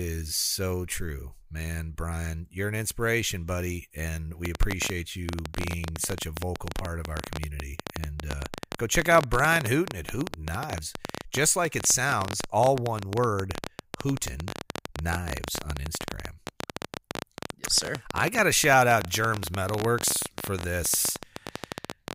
is so true, man. Brian, you're an inspiration, buddy, and we appreciate you being such a vocal part of our community. And uh, go check out Brian Hooten at Hooten Knives, just like it sounds, all one word, Hooten Knives on Instagram. Yes, sir. I got to shout out Germs Metalworks for this.